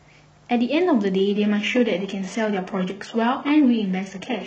at the end of the day they must show that they can sell their projects well and reinvest the cash